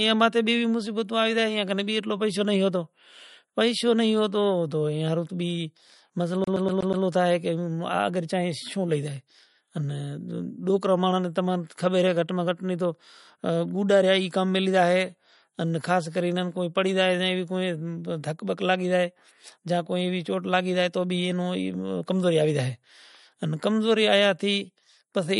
سے، وشوامنتر تو وڑی پاچھا آیا وڑے ویچار کریو کہ ہوے چیوں کراں تھی تو راجا ہریچندر جو ریا ای پوہتا نوں راجدھانی ای منو بدہو ئی ہالے ناکھے تو پوہتے ئی شوں کریو راجا ہریچند جاتا تو پوہتانیں وشوامنتر سپنا میں جگاڑے